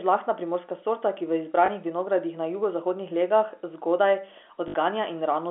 žlahtna primorska sorta, ki v izbranih vinogradih na jugozahodnih legah zgodaj odganja in rano